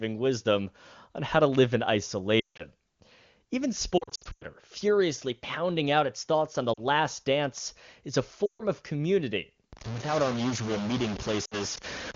wisdom on how to live in isolation. Even sports Twitter, furiously pounding out its thoughts on the last dance, is a form of community. And without our usual meeting places,